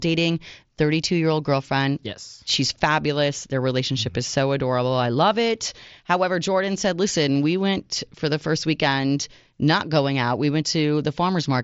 dating 32 year old girlfriend. Yes, she's fabulous. Their relationship is so adorable. I love it. However, Jordan said, "Listen, we went for the first weekend." Not going out. We went to the farmer's market,